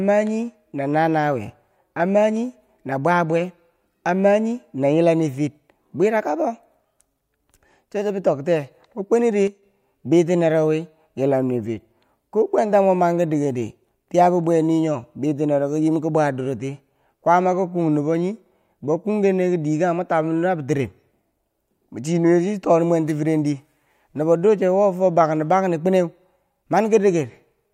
mayi na, nawuye na bwabwei a mayi na yila nifir bwira kabo cho- cho be toktiye mwe kweniri bitinerowi yila nifir ko bwantano mwe manki fiyabibweiniyo ko bwa dorati kwama ki kun. u nuboyi bou kung kenen bidekanghe mwe tabun nabi tiren chi- chinuwe chitonentiri mwe tabonm firen dii nuboduchewo backni backni bwineu mankideker